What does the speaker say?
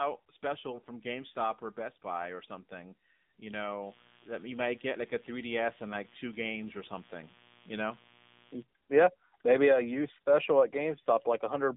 out special from GameStop or Best Buy or something. You know, that you might get like a 3DS and like two games or something, you know? Yeah, maybe a used special at GameStop, like a hundred